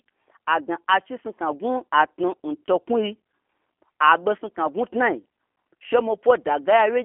agna a chi snukna atnu n to knwui aɓe snukna gnwu tnai shemi po dagayia